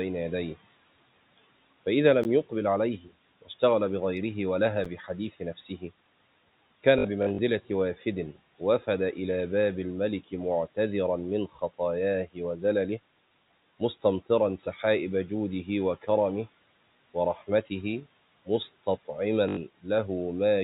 بين يديه فإذا لم يقبل عليه واشتغل بغيره ولها بحديث نفسه كان بمنزلة وافد وفد إلى باب الملك معتذرا من خطاياه وزلله مستمطرا سحائب جوده وكرمه ورحمته مستطعما له ما